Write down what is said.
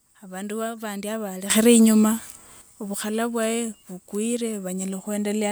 abandu wabandi abalekhere inyuma obukhala bwaye bukwire banyala khwendeleya